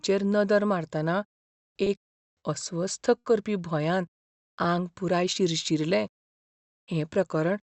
नदर मारतना एक अस्वस्थ करपी भंयान आंग पुराय शिरशिरलें, हें प्रकरण